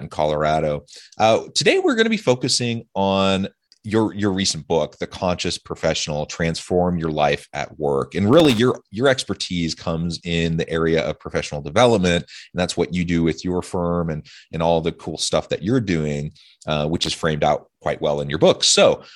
in Colorado. Uh, today, we're going to be focusing on your your recent book the conscious professional transform your life at work and really your your expertise comes in the area of professional development and that's what you do with your firm and and all the cool stuff that you're doing uh, which is framed out quite well in your book so